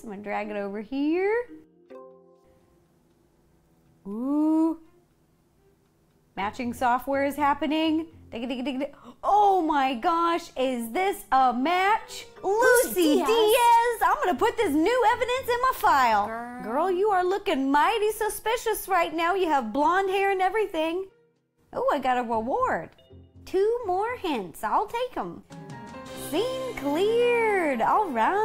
I'm gonna drag it over here. Ooh. Matching software is happening. Oh my gosh, is this a match? Lucy, Lucy Diaz. Diaz. I'm gonna put this new evidence in my file. Girl. Girl, you are looking mighty suspicious right now. You have blonde hair and everything. Oh, I got a reward. Two more hints, I'll take them. Scene cleared, all